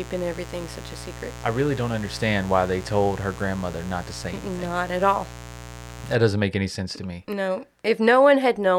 keeping everything such a secret? I really don't understand why they told her grandmother not to say anything. Not at all. That doesn't make any sense to me. No. If no one had known